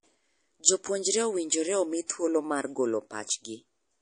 Jopuonjre owinjore omi thuolo mar golo pach gi.